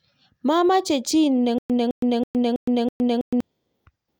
mameche chii ne